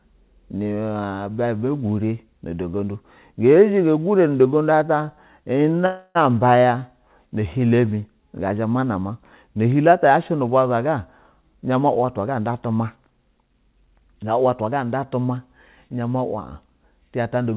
a aba gurɛ nu da gundu, gazhɛ ga gurɛ nu da gund ata unaba ya no unhinlo mɛ mana ma a nahin lo ata mawa ata ata anda tuma ga wa atwana ada tuma gatwaga ada tuma tizhɛ ta da